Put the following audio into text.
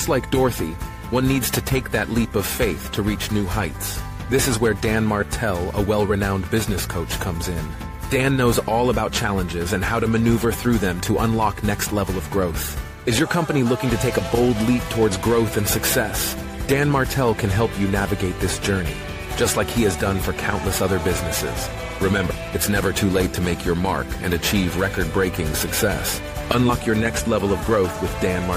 like Dorothy, one needs to take that leap of faith to reach new heights. This is where Dan Martell, a well-renowned business coach, comes in. Dan knows all about challenges and how to maneuver through them to unlock next level of growth. Is your company looking to take a bold leap towards growth and success? Dan Martell can help you navigate this journey, just like he has done for countless other businesses. Remember, it's never too late to make your mark and achieve record-breaking success. Unlock your next level of growth with Dan